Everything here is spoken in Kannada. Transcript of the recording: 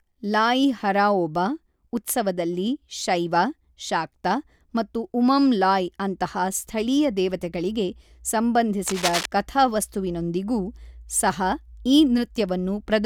ಲಾಯಿ ಹರಾಓಬ ಉತ್ಸವದಲ್ಲಿ ಶೈವ, ಶಾಕ್ತ ಮತ್ತು ಉಮಂ ಲಾಯ್‌ ಅಂತಹ ಸ್ಥಳೀಯ ದೇವತೆಗಳಿಗೆ ಸಂಬಂಧಿಸಿದ ಕಥಾ ವಸ್ತುವಿನೊಂದಿಗೂ ಸಹ ಈ ನೃತ್ಯವನ್ನು